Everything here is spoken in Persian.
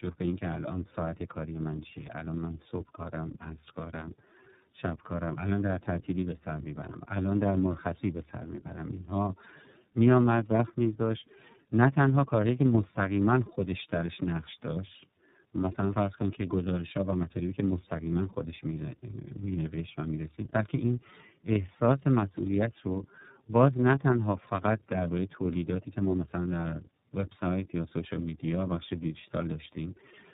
به اینکه الان ساعت کاری من چیه الان من صبح کارم عصر کارم شب کارم الان در تعطیلی به سر میبرم الان در مرخصی به سر میبرم اینها میآمد وقت میذاشت. نه تنها کارهایی که مستقیما خودش درش نقش داشت مثلا فرض کن که گزارش ها و مطالبی که مستقیما خودش می نوشت و می رسید بلکه این احساس مسئولیت رو باز نه تنها فقط درباره تولیداتی که ما مثلا در وبسایت یا سوشال میدیا بخش دیجیتال داشتیم